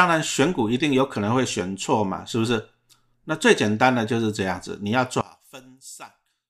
然选股一定有可能会选错嘛，是不是？那最简单的就是这样子，你要做好分散